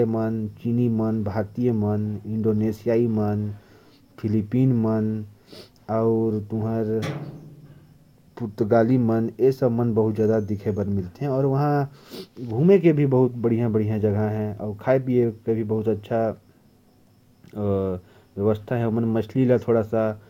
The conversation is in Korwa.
चीनी और इंडोनेशियाई लोग मिलते हैं। और वहां घूमने के लिए बढ़िया जगहें हैं। वहां मछली को बहुत